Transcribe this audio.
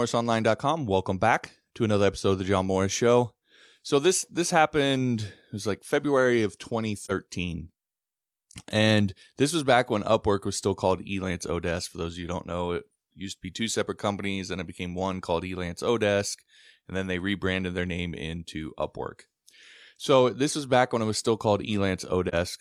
johnmorrisonline.com. Welcome back to another episode of the John Morris Show. So this this happened it was like February of 2013. And this was back when Upwork was still called Elance Odesk. For those of you don't know, it used to be two separate companies, and it became one called Elance Odesk, and then they rebranded their name into Upwork. So this was back when it was still called Elance Odesk,